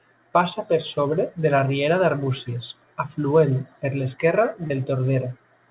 Passa per sobre de la riera d'Arbúcies, afluent per l'esquerra del Tordera.